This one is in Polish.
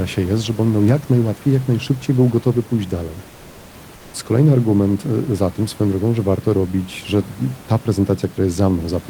jest, żeby on miał jak najłatwiej, jak najszybciej był gotowy pójść dalej. Z kolejny argument e, za tym swoją drogą, że warto robić, że ta prezentacja, która jest za mną, za